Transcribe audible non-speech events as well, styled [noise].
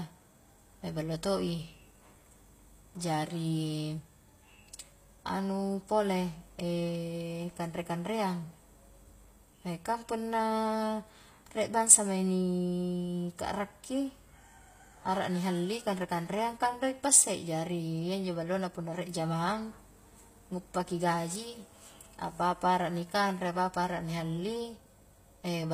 [hesitation] ballo to i, jari, anu pole [hesitation] kanre-kanreang, [hesitation] kan punna riek bangsa mae ni ka'rakki, arak nihalli kanre-kanreang kan doik pa isse, jari iya injo ballona punna rie jamaang, nguppaki gaji,, apa-apa arak nikanre apa-apa arak ni halli, [hesitation]